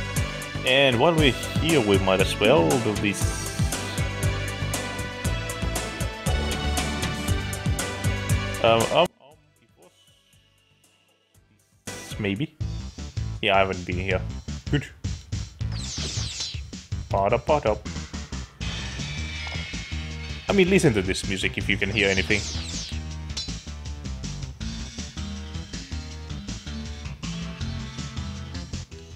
And while we're here, we might as well do this Um, um, um, it was this, maybe. Yeah, I haven't been here. Good. Bada bada. I mean, listen to this music if you can hear anything.